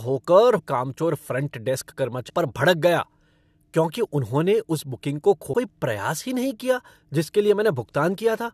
होकर कामचोर front desk कर्मचारियों पर भड़क गया क्योंकि उन्होंने उस बुकिंग को कोई प्रयास ही नहीं किया जिसके लिए मैंने भुगतान किया था।